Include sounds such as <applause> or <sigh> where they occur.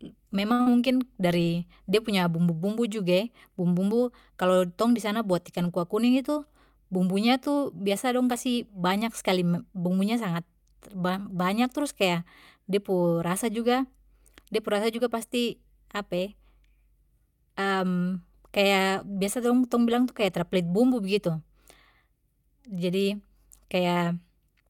memang mungkin dari de punya bumbu bumbu juga eh bumbu bumbu kalo tong disana buat ikan kuah kuning itu bumbunya tu biasa dong kasih banyak skali bumbu sangat ba-banyak trus kaya de pu rasa juga de pu rasa juga pasti <hesitation> kaya biasa tu dong tong bilang kaya tra pelit bumbu begitu, jadi kaya